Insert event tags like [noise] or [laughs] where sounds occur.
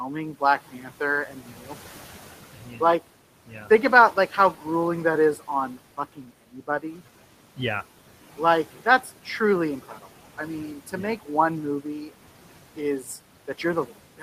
filming Black Panther and knew. I mean, like, yeah. Think about like how grueling that is on fucking anybody. [laughs] Yeah. Like that's truly incredible. I mean, to yeah. make one movie is that you're the lead